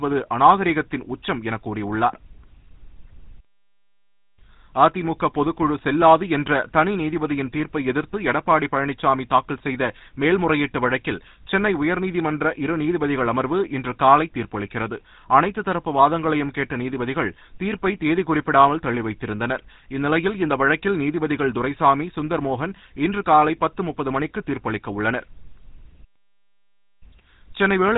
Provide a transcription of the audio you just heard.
சொல்வது அநாகரிகத்தின் உச்சம் என கூறியுள்ளார் அதிமுக பொதுக்குழு செல்லாது என்ற தனி நீதிபதியின் தீர்ப்பை எதிர்த்து எடப்பாடி பழனிசாமி தாக்கல் செய்த மேல்முறையீட்டு வழக்கில் சென்னை உயர்நீதிமன்ற இரு நீதிபதிகள் அமர்வு இன்று காலை தீர்ப்பளிக்கிறது அனைத்து தரப்பு வாதங்களையும் கேட்ட நீதிபதிகள் தீர்ப்பை தேதி குறிப்பிடாமல் தள்ளி வைத்திருந்தனர் இந்நிலையில் இந்த வழக்கில் நீதிபதிகள் துரைசாமி சுந்தர்மோகன் இன்று காலை பத்து முப்பது மணிக்கு தீர்ப்பளிக்க உள்ளனா் சென்னை